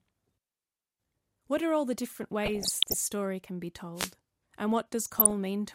What are all the different ways this story can be told? And what does Cole mean to